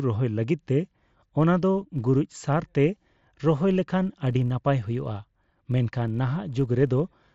ᱨᱚᱦᱚᱭᱫᱚ ᱞᱟᱜᱤᱫᱛᱮ ᱚᱱᱟᱫᱚ ᱜᱩᱨᱤᱪ ᱥᱟᱨ ᱛᱮ ᱨᱚᱦᱚᱭ ᱞᱮᱷᱟᱱ ᱟᱹᱰᱤ ᱱᱟᱯᱟᱭ ᱦᱩᱭᱩᱜ ᱟ ᱢᱮᱱᱠᱷᱟᱱ ᱱᱟᱦᱟᱜ ᱡᱩᱜ ᱨᱮᱫᱚ